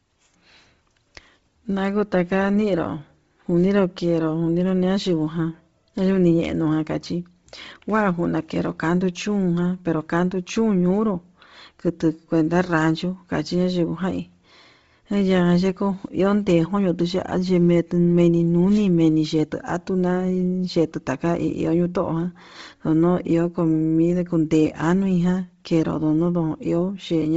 Naguu taka ninró uninru kenru uninro nachiguján, nayuni yenuján kachí kuan kundakenru kanchú chún, na'a pero kan chú niungun nuu kutu kuenta rancho kache yujain, eyan yekuun kunde uniu tuu cha'a axhe meni nuni meni yetuu atunai yetu taka hi iho ndono iho comida deten anuiján, na'a yenru no nodo iho ya'í